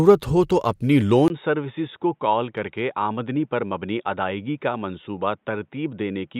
ضرورت ہو تو اپنی لون سروسز کو کال کر کے آمدنی پر مبنی ادائیگی کا منصوبہ ترتیب دینے کی